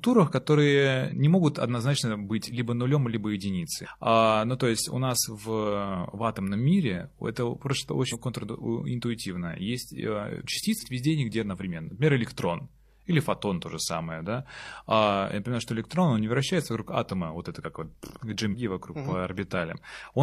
которые не могут однозначно быть либо нулем, либо единицей. А, ну, то есть у нас в, в атомном мире это просто очень контринтуитивно. Есть э, частицы, везде нигде одновременно. Например, электрон. Или фотон то же самое, да. А, я понимаю, что электрон, он не вращается вокруг атома, вот это как вот Джимми круги вокруг угу. по орбиталям.